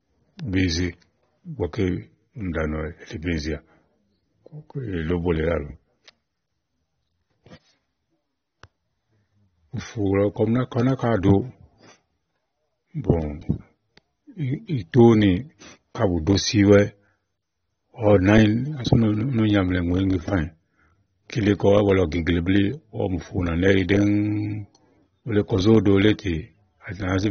be yi ze igbɔké ɔmi fiá ni lóbó lèe dààlg. ùfù lɔ kàyi ɔwɛ nàka do ùtòo ni kà yi bù do si ɔwɛ nányi kàsa ù ne yi lé ŋe fàny kile kàyi àbua lɔ geg le úni ɔwɛ m ùfù nana idi dɛ̃ɛ̃ úni kɔzó do ulé tè à nàá zim